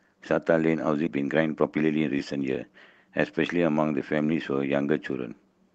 strata landed housing been popularity recent year especially among the families or younger children